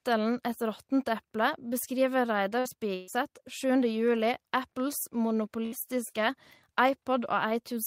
tittelen "Et råttent eple" beskriver Reidar Spigseth 7. juli Apples monopolistiske iPod- og